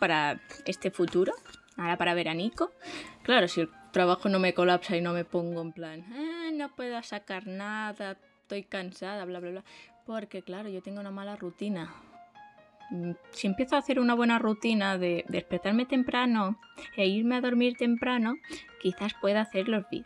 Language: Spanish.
para este futuro. Ahora para veranico. Claro, si el trabajo no me colapsa y no me pongo en plan, ah, no puedo sacar nada, estoy cansada, bla, bla, bla. Porque claro, yo tengo una mala rutina Mm, si empiezo a hacer una buena rutina de despertarme temprano e irme a dormir temprano, quizás pueda hacer los